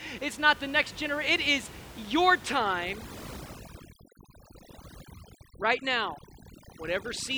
it's not the next generation. It is your time. Right now, whatever